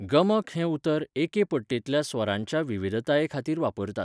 गमक हें उतर एके पट्टेंतल्या स्वरांच्या विविधतायेखातीर वापरतात.